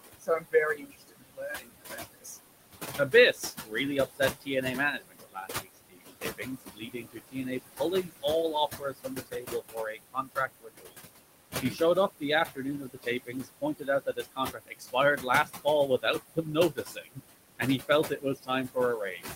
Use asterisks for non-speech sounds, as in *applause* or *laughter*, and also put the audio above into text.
So I'm very interested in learning about this. Abyss really upset TNA management at last week's TV tapings, leading to TNA pulling all offers from the table for a contract renewal. He showed up the afternoon of the tapings, pointed out that his contract expired last fall without them *laughs* noticing, and he felt it was time for a raise.